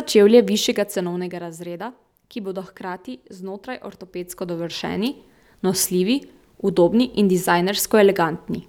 čevlje višjega cenovnega razreda, ki bodo hkrati znotraj ortopedsko dovršeni, nosljivi, udobni in dizajnersko elegantni.